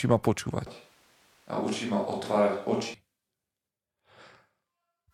ma počúvať. A učí ma otvárať oči